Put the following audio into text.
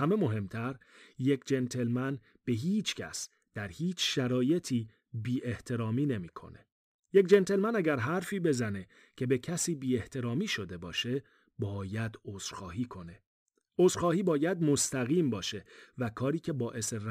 همه مهمتر یک جنتلمن به هیچ کس در هیچ شرایطی بی احترامی نمیکنه یک جنتلمن اگر حرفی بزنه که به کسی بی احترامی شده باشه باید عذرخواهی کنه عذرخواهی باید مستقیم باشه و کاری که باعث